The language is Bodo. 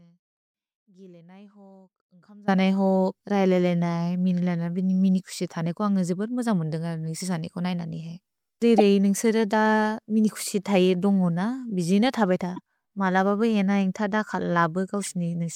नै होक्, रैलेले नै, मिनिले नै, मिनिकुक्सि तनेको अन्ग् न्ë जिबुर् मोज म्ëन्द्ëन्ग् अन्ग् न्ëन्ग्से सनिको नै ननि हेइ। जिर्ëइ न्ëन्ग्से र द मिनिकुक्सि तये दुन्गोन, बिजिन तबेत, मल बब्ë येन य्न्ग्त द कल्लब कव् सिन्ë न्ëन्ग्से